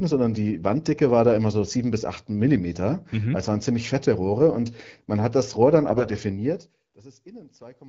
sondern die Wanddicke war da immer so sieben bis acht Millimeter. Mhm. Also waren ziemlich fette Rohre und man hat hat das Rohr dann aber definiert, das ist innen